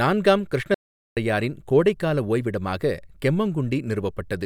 நான்காம் கிருஷ்ணராஜ உடையாரின் கோடைக்கால ஓய்விடமாக கெம்மங்குண்டி நிறுவப்பட்டது.